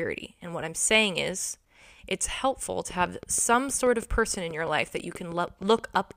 security. And what I'm saying is, it's helpful to have some sort of person in your life that you can lo- look up